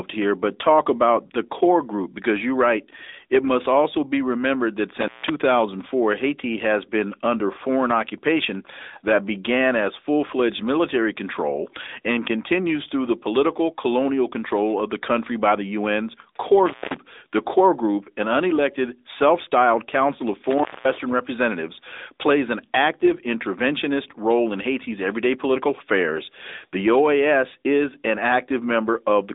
here, but talk about the core group because you write it must also be remembered that since 2004, Haiti has been under foreign occupation that began as full fledged military control and continues through the political colonial control of the country by the UN's core group. The core group, an unelected, self styled Council of Foreign Western Representatives, plays an active interventionist role in Haiti's everyday political affairs. The OAS is an active member of the